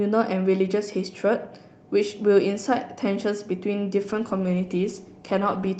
and religious history which will incite tensions between different communities cannot be